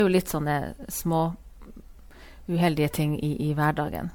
er jo litt sånne småuheldige ting i i hverdagen.